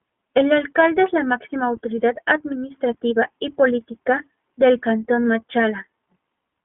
El Alcalde es la máxima autoridad administrativa y política del Cantón Machala.